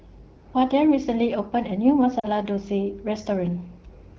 Wardell recently opened A New Masala Dosa Restaurant